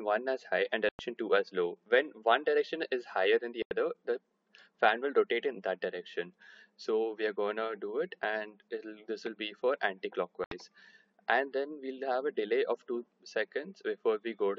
1 as high and direction 2 as low. When one direction is higher than the other, the fan will rotate in that direction so we are gonna do it and this will be for anti-clockwise and then we'll have a delay of two seconds before we go to